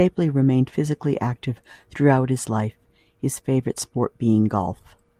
Stapley remained physically active throughout his life, his favorite sport being golf.